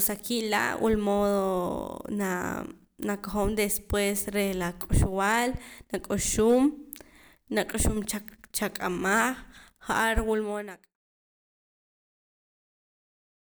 sa ki' laa wul moodo naa nakojom después reh la k'uxb'al nak'uxum nak'uxum cha chaq'amaj ja'ar wulmood nak'am la ha' panaa' jenaj ak'uxb'al